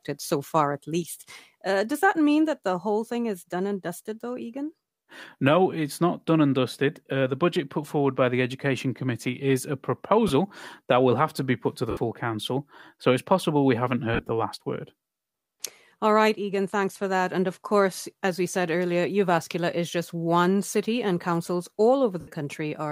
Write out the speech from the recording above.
so far, at least. Uh, does that mean that the whole thing is done and dusted, though, Egan? No, it's not done and dusted. Uh, the budget put forward by the Education Committee is a proposal that will have to be put to the full council, so it's possible we haven't heard the last word. All right, Egan, thanks for that. And of course, as we said earlier, Jyväskylä is just one city, and councils all over the country are